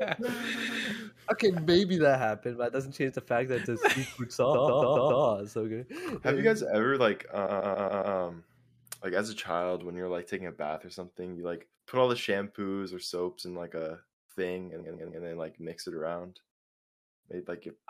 okay, maybe that happened, but it doesn't change the fact that it's a secret sauce. Okay. Have you guys ever like um? like as a child when you're like taking a bath or something, you like put all the shampoos or soaps in like a thing and then like mix it around. like if...